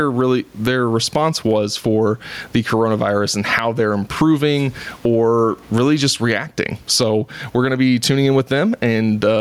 really their response was for the coronavirus and how they're improving or really just reacting. So we're going to be tuning in with them and uh,